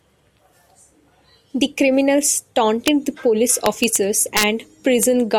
The criminals taunted the police officers and prison